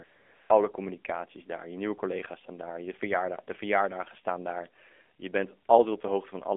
alle communicaties daar. Je nieuwe collega's staan daar. Je verjaardag, de verjaardagen staan daar. Je bent altijd op de hoogte van alle